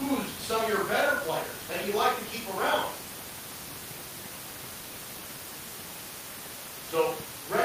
lose some of your better players that you'd like to keep around? So